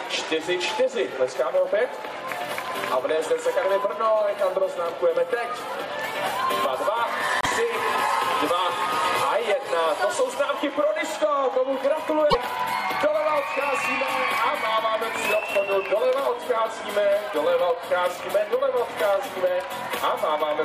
4, 4. Tleskáme opět. A bude zde se Karvy Brno, Alejandro známkujeme teď. 2, 2, 3, 2 a 1. To jsou známky pro disko, tomu gratulujeme. Doleva odcházíme a odcházíme, doleva odcházíme, doleva odcházíme a máváme